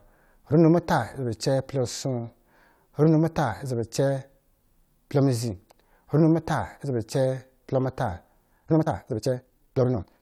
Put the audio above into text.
runo muta ɔsɔ̄ zabɛ acɛɛ plɔ asoo, runo muta ɔsɔ̄ zabɛ acɛɛ plɔ mizi, runo muta ɔsɔ̄ zabɛ acɛɛ plɔ muta, runo muta ɔsɔ̄ zabɛ acɛɛ plɔ runɔ,